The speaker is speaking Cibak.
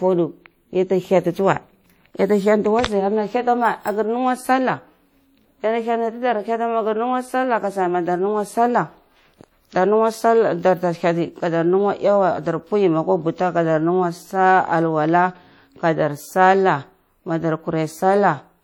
tudu ya ta heti tsuwe yadda hanti wasarna yarta lungwa sallah yada heni kakar lungwa salla madar lungwa salla dar ta hyeti ka dar lungwa eh weh dar pwu yimi akwa butu ka isha alwala dar sallah madar kara sallah.